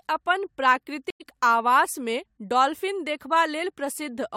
अपन प्राकृतिक आवासमे डॉलफिन देखबा लेल प्रसिद्ध